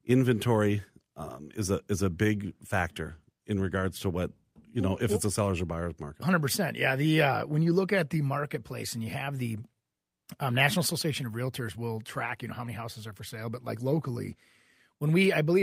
inventory um, is a is a big factor in regards to what you know if it's a seller's or buyer's market. Hundred percent. Yeah. The uh, when you look at the marketplace and you have the um, National Association of Realtors will track, you know, how many houses are for sale, but like locally, when we, I believe